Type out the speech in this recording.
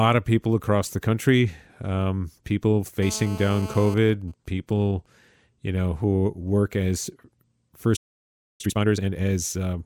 lot of people across the country. Um, people facing down COVID, people you know, who work as first responders and as uh,